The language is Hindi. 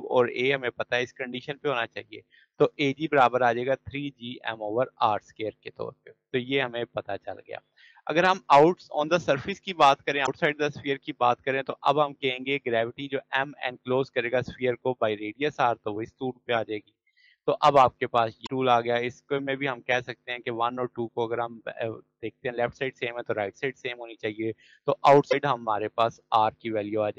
और ए हमें पता है इस कंडीशन पे होना चाहिए तो ए जी बराबर आ जाएगा three G M over R square के तौर पे तो ये हमें पता चल गया अगर हम आउट ऑन द सर्फिस की बात करें आउटसाइड द स्फीयर की बात करें तो अब हम कहेंगे ग्रेविटी जो एम एनक्लोज करेगा स्फीयर को बाई रेडियस आर तो वो इस टूर पे आ जाएगी तो अब आपके पास टूल आ गया इसको में भी हम कह सकते हैं कि वन और टू को अगर हम देखते हैं लेफ्ट साइड सेम है तो राइट साइड सेम होनी चाहिए तो आउटसाइड हमारे पास आर की वैल्यू आ